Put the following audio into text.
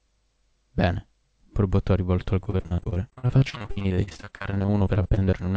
Bene, borbottò rivolto al governatore. Ma la facciamo finita di staccarne uno per appenderne un